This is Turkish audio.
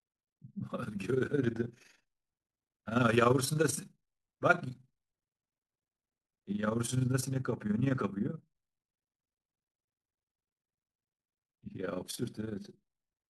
Gördüm. Ha yavrusunda si- bak yavrusunu da sinek kapıyor. Niye kapıyor? Ya absürt evet.